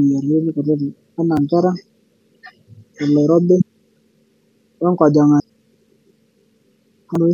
emoyian enaa inkera oloirobi enkojang'ani naa kesarunoyu